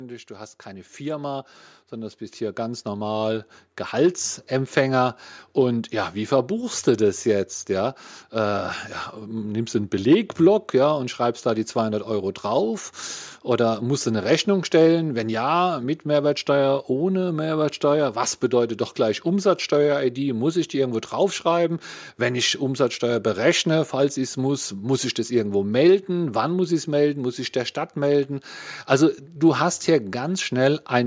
du hast keine Firma, sondern bist hier ganz normal Gehaltsempfänger. Und ja, wie verbuchst du das jetzt? Ja, äh, ja nimmst einen Belegblock, ja, und schreibst da die 200 Euro drauf oder musst du eine Rechnung stellen? Wenn ja, mit Mehrwertsteuer, ohne Mehrwertsteuer? Was bedeutet doch gleich Umsatzsteuer-ID? Muss ich die irgendwo draufschreiben? Wenn ich Umsatzsteuer berechne, falls ich es muss, muss ich das irgendwo melden? Wann muss ich es melden? Muss ich der Stadt melden? Also du hast hier ganz schnell einen